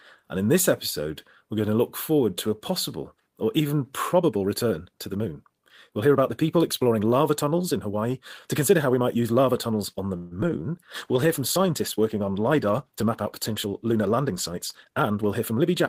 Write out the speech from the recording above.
and in this episode, we're going to look forward to a possible or even probable return to the moon. We'll hear about the people exploring lava tunnels in Hawaii, to consider how we might use lava tunnels on the moon. We'll hear from scientists working on LIDAR to map out potential lunar landing sites, and we'll hear from Libby Jackson,